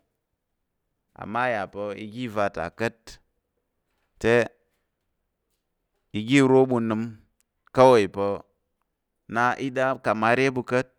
amma a yà pa̱ oga iva̱ ta ka̱t, te oga iro ɓu nəm kawai na ida kang mma re ɓu ka̱t